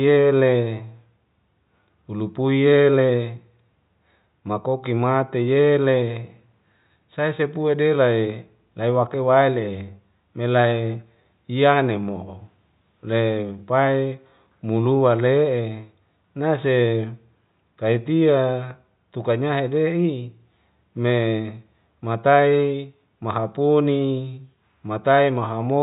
yele ulupui yele makoki mate yele sae sepue de lai nai wake waile melai yane moho lai pai mulua le'e nase kaitia tukanya hede'i me matai mahapuni matai mahamoa